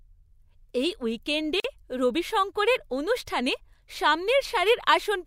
এই উইকেণ্ডে রবি শঙ্করের অনুষ্ঠানে সামনের সারির আসন